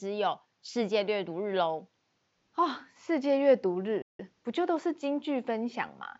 只有世界阅读日喽。哦，世界阅读日不就都是京剧分享吗？